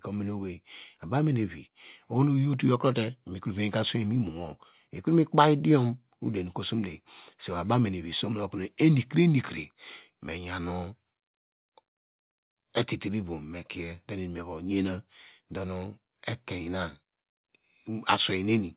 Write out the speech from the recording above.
ominowei abamenevi oho no owote miveyeke asu wei mu imowo mikobow idiom udew abamenevi isom nu konu enikre meyanu etitiri vom mekie mu asweinene